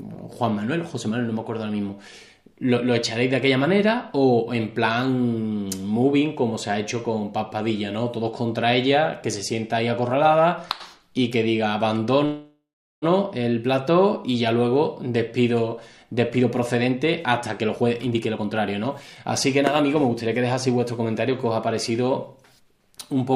Juan Manuel, José Manuel, no me acuerdo ahora mismo, lo, echaréis de aquella manera o en plan moving como se ha hecho con Paspadilla, ¿no? Todos contra ella, que se sienta ahí acorralada y que diga abandono el plato y ya luego despido, despido procedente hasta que el juez indique lo contrario, ¿no? Así que nada, amigo, me gustaría que dejaseis vuestro comentario que os ha parecido un